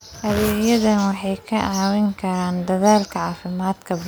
Adeegyadani waxay kaa caawin karaan dadaallada caafimaadka